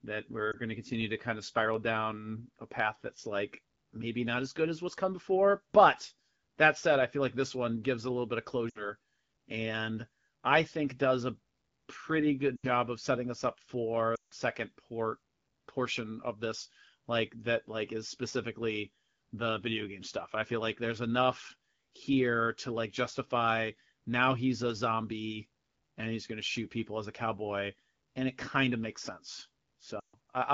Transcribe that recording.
that we're going to continue to kind of spiral down a path that's like maybe not as good as what's come before. But that said, I feel like this one gives a little bit of closure and I think does a pretty good job of setting us up for second port portion of this like that like is specifically the video game stuff. I feel like there's enough here to like justify now he's a zombie and he's going to shoot people as a cowboy and it kind of makes sense. So, I'll